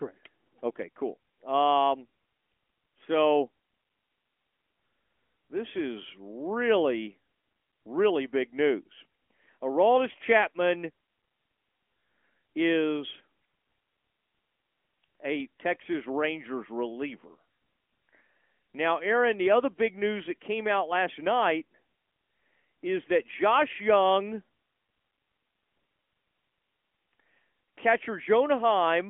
correct. Okay, cool. Um, so this is really, really big news. Aroldis Chapman is a Texas Rangers reliever. Now, Aaron, the other big news that came out last night is that Josh Jung, catcher Jonah Heim,